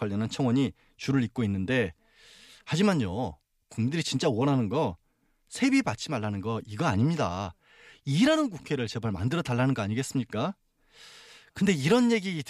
관련한 청원이 줄을 잇고 있는데 하지만요 국민들이 진짜 원하는 거 세비 받지 말라는 거 이거 아닙니다. 일하는 국회를 제발 만들어 달라는 거 아니겠습니까? 근데 이런 얘기